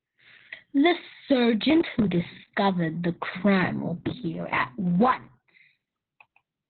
The sergeant who discovered the crime will be here at once.